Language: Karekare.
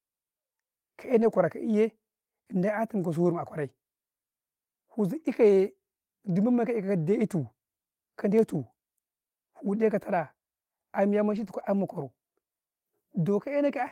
ka eh ne kwarau ka kayi yee, na 'yatum ku sorum a kwarey, huzau eh kayee, duk men mai ka'ika, ka detuu, ka detu, gun ɗeka tara, ai na yamanci tuku, ai ma kwarau, do ka eh ne ka yaa